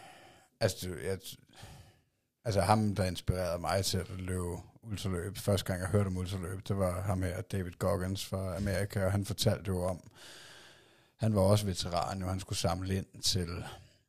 Altså, jeg, altså ham, der inspirerede mig til at løbe ultraløb, første gang jeg hørte om ultraløb, det var ham her, David Goggins fra Amerika, og han fortalte jo om, han var også veteran, og han skulle samle ind til,